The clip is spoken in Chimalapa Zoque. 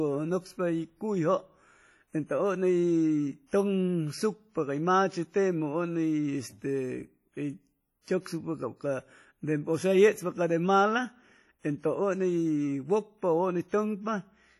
nʉcspa hʉy cuyjʉ entʉ ʉni tʉŋsucpa cay machetemʉ y este hʉy tzʉcsucpa cap ca de porsi yechpa ca de mala entʉʉni wʉcpa u ʉni tʉŋpa